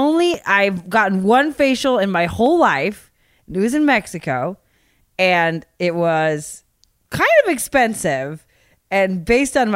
only I've gotten one facial in my whole life. It was in Mexico, and it was kind of expensive. And based on